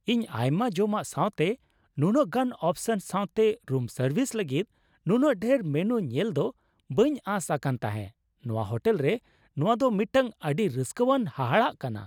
ᱤᱧ ᱟᱭᱢᱟ ᱡᱚᱢᱟᱜ ᱥᱟᱣᱛᱮ ᱱᱩᱱᱟᱹᱜ ᱜᱟᱱ ᱚᱯᱥᱚᱱ ᱥᱟᱣᱛᱮ ᱨᱩᱢ ᱥᱟᱨᱵᱷᱤᱥ ᱞᱟᱹᱜᱤᱫ ᱱᱩᱱᱟᱹᱜ ᱰᱷᱮᱨ ᱢᱮᱱᱩ ᱧᱮᱞᱫᱚ ᱵᱟᱹᱧ ᱟᱸᱥ ᱟᱠᱟᱱ ᱛᱟᱦᱮᱸ ᱾ ᱱᱚᱶᱟ ᱦᱳᱴᱮᱞ ᱨᱮ ᱱᱚᱶᱟ ᱫᱚ ᱢᱤᱫᱴᱟᱝ ᱟᱹᱰᱤ ᱨᱟᱹᱥᱠᱟᱹᱣᱟᱱ ᱦᱟᱦᱟᱲᱟᱜ ᱠᱟᱱᱟ ᱾